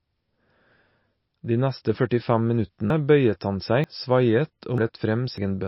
De neste 45 minuttene bøyet han seg, svaiet og mumlet frem egen